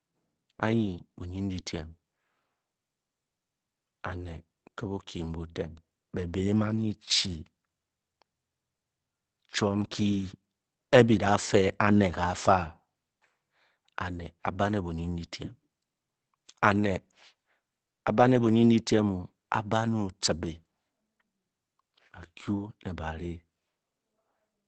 anyi bunindidym anéé ké bukyi bu ten be-bi mán e-chi chwom nkyi e-bi da fe a’nēē ka fáá alnéé a’ba ne bunindidyme a’ba’ne o-chibe- ba kú ne bāri